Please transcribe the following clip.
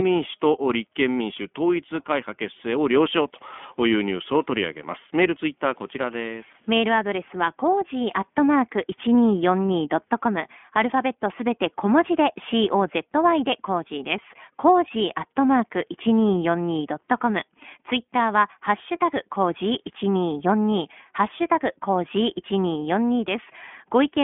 民主と立憲民主統一会派結成を了承というニュースを取り上げますメールツイッターこちらですメールアドレスはコージーアットマーク 1242.com。アルファベットすべて小文字で COZY でコージーです。コージーアットマーク 1242.com。ツイッターはハッシュタグコージー1242。ハッシュタグコージー1242です。ご意見